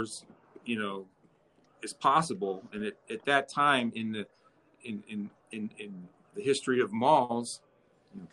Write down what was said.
you know, as possible. And at, at that time in the in in in, in the history of malls,